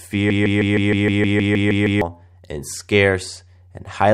fear small and scarce and highly